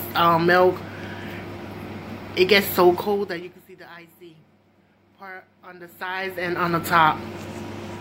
um, milk, it gets so cold that you can see the icy part on the sides and on the top.